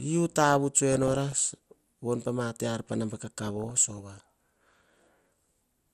U tavut enora von pavanu pana ba kakavo, sova